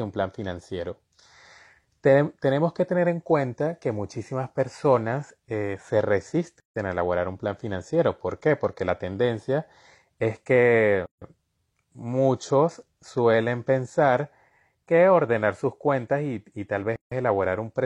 un plan financiero. tenemos que tener en cuenta que muchísimas personas eh, se resisten a elaborar un plan financiero. ¿Por qué? Porque la tendencia es que muchos suelen pensar que ordenar sus cuentas y, tal vez elaborar un